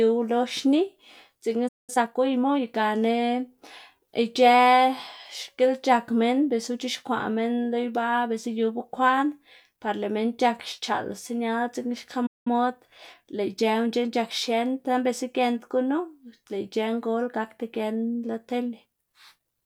lo xni, dzekna zak gwiymu y gana ic̲h̲ë xkilc̲h̲ak minn biꞌlsa ux̱ixkwaꞌ minn lo ibaꞌ biꞌlsa yu bekwaꞌn, par lëꞌ minn c̲h̲ak xchaꞌl señal, dzekna xka mod lëꞌ ic̲h̲ëwu guꞌn c̲h̲eꞌn c̲h̲ak xien, saꞌnda biꞌltsa giend gunu lëꞌ ic̲h̲ë ngol gakda gien lo tele.